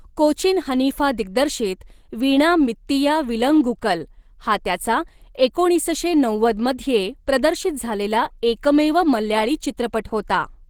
कोचीन हनीफा दिग्दर्शित 'वीणा मित्तिया विलंगुकल' हा त्याचा एकोणीसशे नव्वद मध्ये प्रदर्शित झालेला एकमेव मल्याळी चित्रपट होता.